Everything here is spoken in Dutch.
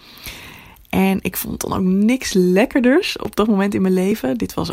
En ik vond dan ook niks lekkerders op dat moment in mijn leven. Dit was